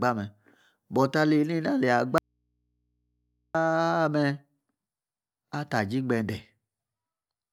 agba me but alie yeineina ale yi agba gbaa me. ataji'ngbende